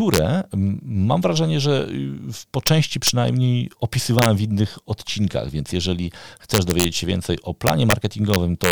które mam wrażenie, że y, po części przynajmniej opisywałem w innych odcinkach, więc jeżeli chcesz dowiedzieć się więcej o planie marketingowym, to